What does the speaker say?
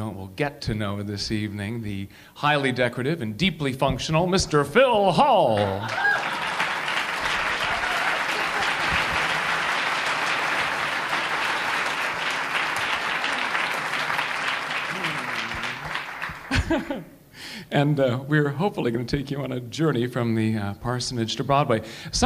don't will get to know this evening, the highly decorative and deeply functional Mr. Phil Hall. And uh, we're hopefully going to take you on a journey from the uh, parsonage to Broadway.